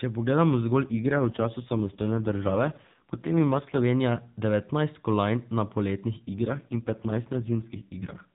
Če pogledamo zgolj igre v času samostojne države, potem ima Slovenija devetnajst kolajn na poletnih igrah in petnajst na zimskih igrah.